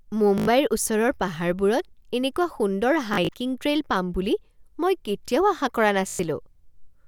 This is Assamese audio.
মুম্বাইৰ ওচৰৰ পাহাৰবোৰত এনেকুৱা সুন্দৰ হাইকিং ট্ৰেইল পাম বুলি মই কেতিয়াও আশা কৰা নাছিলোঁ।